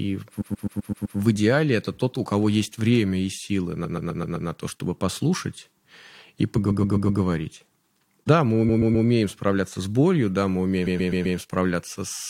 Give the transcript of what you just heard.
в идеале это тот, у кого есть время и силы на то, чтобы послушать и поговорить. Да, мы умеем справляться с болью, да, мы умеем справляться с